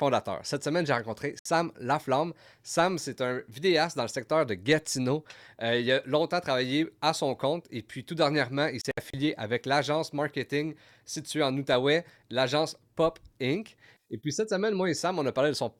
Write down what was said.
Fondateur. Cette semaine, j'ai rencontré Sam Laflamme. Sam, c'est un vidéaste dans le secteur de Gatineau. Euh, il a longtemps travaillé à son compte et puis tout dernièrement, il s'est affilié avec l'agence marketing située en Outaouais, l'agence Pop Inc. Et puis cette semaine, moi et Sam, on a parlé de son